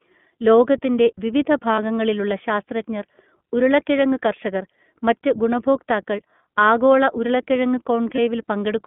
ലോകത്തിന്‍റെ വിവിധ ഭാഗങ്ങളിലുള്ള ശാസ്ത്രജ്ഞര്‍, ഉരുളക്കിഴങ്ങു കര്‍ഷകര്‍, മറ്റ് ഗുണഭോക്താക്കള്‍ ആഗോള ഉരുളക്കിഴങ്ങു കോണ്‍ക്ലേവില്‍ പങ്കെടുക്കുന്നുണ്ട്.